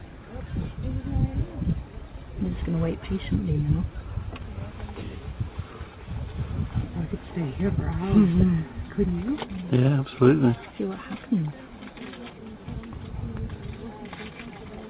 I'm just going to wait patiently now. I could stay here for hours. Mm -hmm could you? Yeah, absolutely. See what happens.